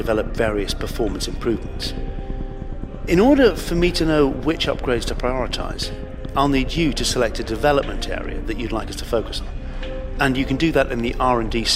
develop various performance improvements. In order for me to know which upgrades to prioritize, I'll need you to select a development area that you'd like us to focus on. And you can do that in the R&D